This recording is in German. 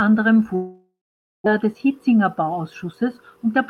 anderem des Hietzinger Bauausschusses und der